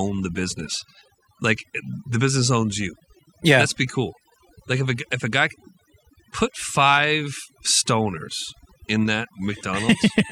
own the business. Like the business owns you. Yeah, let's be cool. Like if a if a guy put five stoners in that McDonald's,